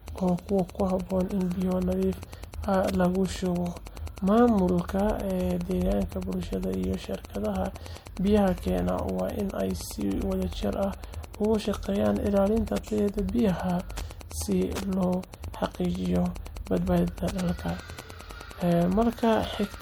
mamulka ee deganka bulshaada biyaha waa in kushaqeyan ilalinta biyaha si lo xaqijiyo bad badaha ee marka